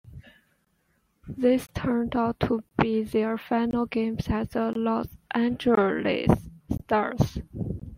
This turned out to be their final game as the Los Angeles Stars.